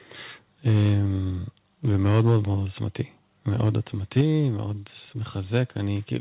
אה, ומאוד מאוד מאוד עוצמתי. מאוד עוצמתי, מאוד מחזק, אני